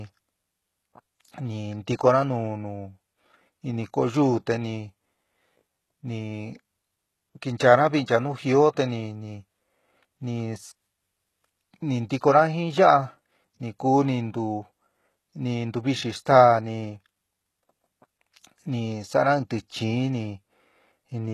ni ntikoná nu nu ini koyúú te ni kenchana vincha nu jió te ni ntikoná jin yá'a ni kú ni ntu ni ntuvixi stáá ni ni sa'ana in tichiin ni ni